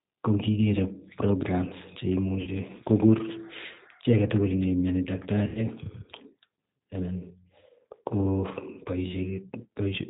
ko kikechop program cheimuchi kokur icheket tugul cheimiani en daktariek anan ko